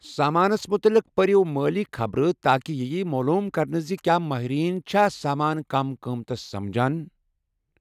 سامانَس مُطلِق پٔرِو مٲلی خبرٕ تاکہِ یہِ ییہِ معلوم کرنہٕ زِ کیا مٲہریٖن چھا سامان کم قۭمتی سمجھان۔